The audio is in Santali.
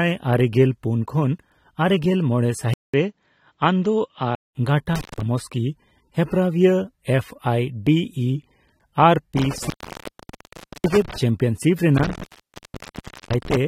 ᱟᱨᱮᱜᱮᱞ ᱯᱩᱱ ᱠᱷᱚᱱ ᱟᱨᱮᱜᱮᱞ ᱢᱚᱲᱮ ᱥᱟᱹᱦᱤᱛ ᱨᱮ, ᱟᱱᱚᱱᱫᱚ ᱟᱨ ᱜᱟᱴᱟ ᱠᱟᱢᱚᱥᱠᱤ ᱦᱮᱯᱮᱨᱟᱣᱤᱭᱟᱹ ᱮᱯᱷ ᱟᱭ ᱰᱤ ᱤ ᱟᱨ ᱯᱤ ᱪᱮᱢᱯᱤᱭᱟᱱᱥᱤᱯ ᱨᱮᱭᱟᱜ